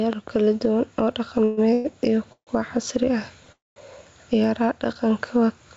ciyaaro kala duwan oo dhaqameed iyo kuwa casri ah ciyaaraha dhaqanka waxaa